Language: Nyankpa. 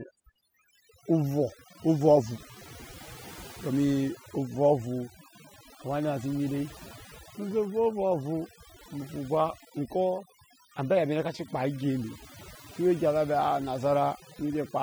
ovɔ wo ovoɔ avuu, domin kamar inde ema sen nyi dai emuje fok ovɔɔ avu emu fuba onkoɔ ambe aya mbi na ka cii kpaa egye embe so we egya na vɛɛ a a anasara ni je kpaa